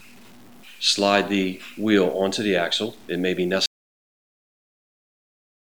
slide the wheel onto the axle. It may be necessary all